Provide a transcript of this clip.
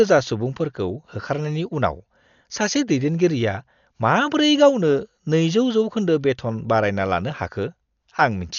सुबुंफोरखौ होखारनायनि उनाव सासे दैदेनगिरिआ माब्रै गावनो 200 जौखोन्दो बेथन बारायना लानो हाखो, आं